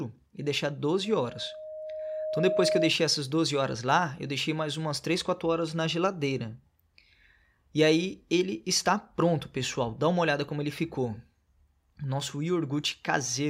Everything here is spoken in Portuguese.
e deixar 12 horas. Então depois que eu deixei essas 12 horas lá, eu deixei mais umas 3, 4 horas na geladeira. E aí ele está pronto, pessoal. Dá uma olhada como ele ficou. Nosso iogurte caseiro,